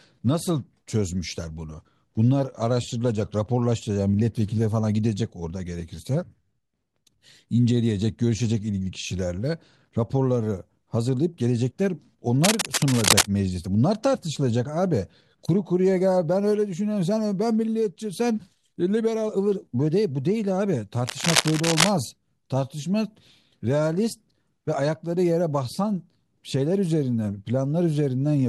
nasıl çözmüşler bunu? Bunlar araştırılacak, raporlaştırılacak, milletvekili falan gidecek orada gerekirse. inceleyecek, görüşecek ilgili kişilerle raporları hazırlayıp gelecekler onlar sunulacak mecliste. Bunlar tartışılacak abi. Kuru kuruya gel ben öyle düşünüyorum sen ben milliyetçi sen liberal ıvır. Bu değil, bu değil abi. Tartışmak böyle olmaz. Tartışmak realist ve ayakları yere basan şeyler üzerinden, planlar üzerinden